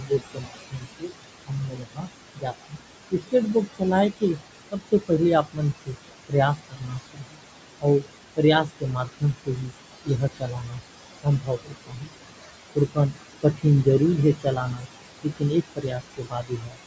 एला चलाए बर प्रयास करना पड़ी और तब ही यहर संभव हो पाहि।